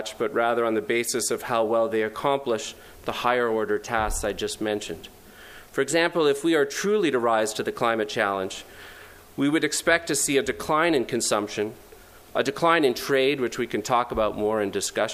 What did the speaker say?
but rather on the basis of how well they accomplish the higher order tasks I just mentioned. For example, if we are truly to rise to the climate challenge, we would expect to see a decline in consumption, a decline in trade, which we can talk about more in discussion,